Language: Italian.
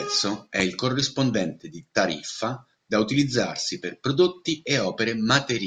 prezzo è il corrispondente di tariffa da utilizzarsi per prodotti e opere materiali.